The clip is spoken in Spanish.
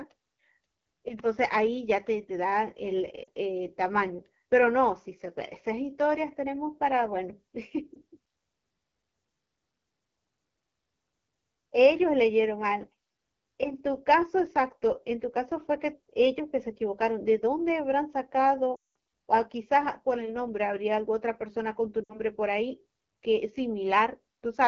Entonces, ahí ya te, te da el eh, eh, tamaño. Pero no, si se, esas historias tenemos para, bueno. Ellos leyeron algo. En tu caso, exacto, en tu caso fue que ellos que se equivocaron, ¿de dónde habrán sacado? O quizás por el nombre, habría alguna otra persona con tu nombre por ahí que es similar, tú sabes,